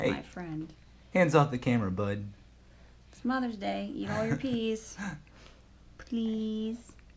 hey. my friend? Hands off the camera, bud. It's Mother's Day. Eat all your peas. Please.